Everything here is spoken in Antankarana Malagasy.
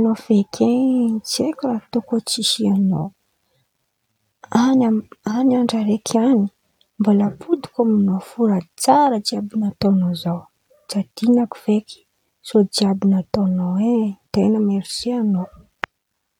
an̈ao feky e tsy aiko raha ataoko koa tsisy an̈ao an̈y-an̈y andra raiky an̈y mbola ampodiko amin̈ao fo tsara jiàby nataon̈ao zaho tsy adin̈ako feky soa jiàby nataon̈ao e ten̈a mersy an̈ao.